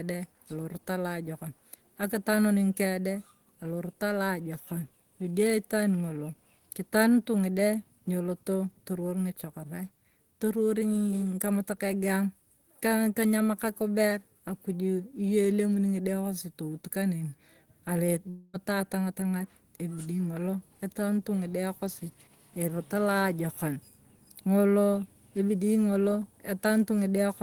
dae erot atwaan ng'oloo kitanutu ng'idae ng'eloto tuuwor ng'ichokorae turiworii ng'ikamatak agaanuu ka ngikanyaka kubeer akujuu iyong ilemuni ng'idae kasii towuutu kanenii ale tojongu to atang'a tangati ebidii ng'oloo atanutu ng'idae kosi erot aloajokon ng'oloo ebidii ng'oloo etanutu ng'idae